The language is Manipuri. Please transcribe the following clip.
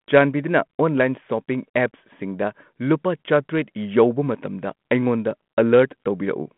ꯆꯥꯟꯕꯤꯗꯨꯅ ꯑꯣꯟꯂꯥꯏꯟ ꯁꯣꯄꯤꯡ ꯑꯦꯞꯁꯁꯤꯡꯗ ꯂꯨꯄꯥ ꯆꯥꯇ꯭ꯔꯦꯠ ꯌꯧꯕ ꯃꯇꯝꯗ ꯑꯩꯉꯣꯟꯗ ꯑꯂꯔꯠ ꯇꯧꯕꯤꯔꯛꯎ